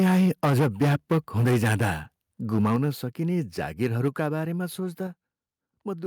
AI अझ व्यापक हुँदै जाँदा गुमाउन सकिने जागिरहरूका बारेमा सोच्दा म